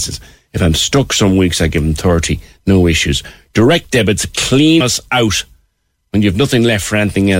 If I'm stuck some weeks, I give them 30. No issues. Direct debits clean us out when you've nothing left for anything